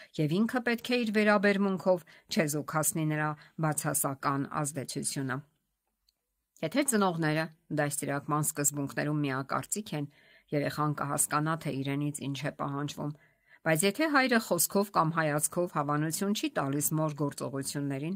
եւ ինքը պետք է իր վերաբերմունքով չեզոքացնի նրա բացասական ազդեցությունը։ Եթե ծնողները դաստիարակման սկզբունքներում միակարծիք են, երեխան կհասկանա, թե իրենից ինչ է պահանջվում։ Բայց եթե հայրը խոսքով կամ հայացքով հավանություն չի տալիս մոր գործողություններին,